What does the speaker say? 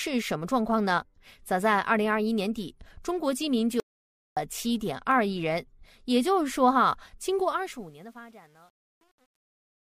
是什么状况呢？早在二零二一年底，中国基民就了七点二亿人。也就是说哈，经过二十五年的发展呢，中国公募基金